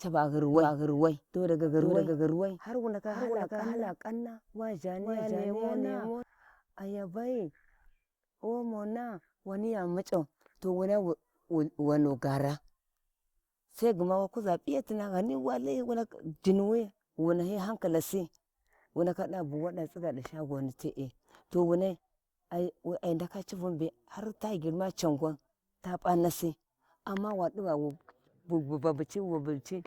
caba ghurwai daga ghurwai har wu ndaka hada kanna wa zha niya lemona ayabai onona wani muc'au to wani muc'ai to wana wa gham gaara, sai gma wa kuʒa p'iyatina ghani wa kayi jiniwi, wu na harkalasi wa dibu wada tsiga di shagoni tee to wunai ai ndaka civun bee har ta girma caa gwau ta p'a nasi amma wa diva wu baci wu babuci.